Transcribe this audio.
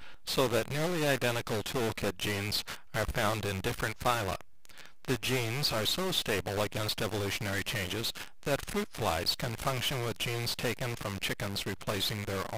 so that nearly identical toolkit genes are found in different phyla. The genes are so stable against evolutionary changes that fruit flies can function with genes taken from chickens replacing their